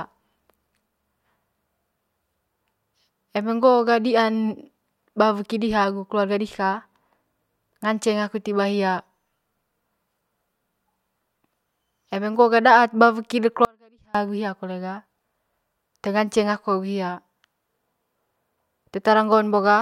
eme ngo;o ga dian ba weki diha agu keluarha diha ngaceng aku tiba hia eme ngo ga data ba weki diha agu keluarga diha kole ga toe ngaceng aku agu hia hitu tara ngoon bo ga